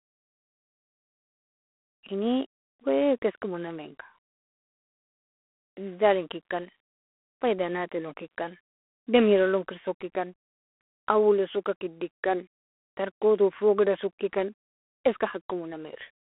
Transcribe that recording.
ine weka iskemonaminga zelzalinkikan, faidanatlonkikan, demiralon krisokikan awelonsoka kiddikkan tarkoto fogida sokikan iska hakimonami eri